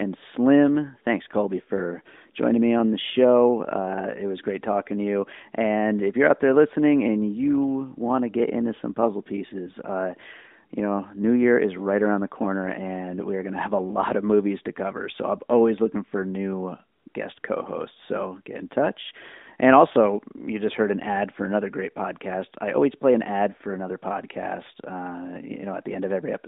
and Slim. Thanks, Colby, for joining me on the show. Uh, it was great talking to you. And if you're out there listening and you want to get into some puzzle pieces, uh, you know, New Year is right around the corner, and we are going to have a lot of movies to cover. So I'm always looking for new guest co hosts. So get in touch. And also, you just heard an ad for another great podcast. I always play an ad for another podcast, uh, you know, at the end of every